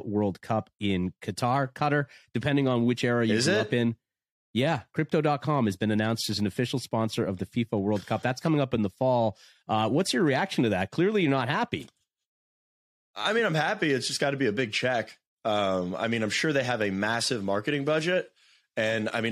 World Cup in Qatar, Qatar, depending on which era you is grew it? up in. Yeah, crypto.com has been announced as an official sponsor of the FIFA World Cup. That's coming up in the fall. Uh, what's your reaction to that? Clearly, you're not happy. I mean, I'm happy. It's just got to be a big check. Um, I mean, I'm sure they have a massive marketing budget. And I mean,